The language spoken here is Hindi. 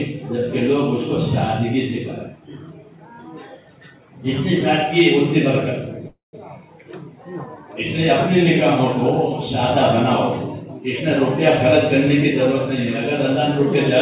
जबकि लोग उसको सादगी से कर जितने सादगी है उतनी बरकत इसलिए अपने निकामों को सादा बनाओ इसमें रुपया खर्च करने की जरूरत नहीं है अगर अल्लाह ने रुपया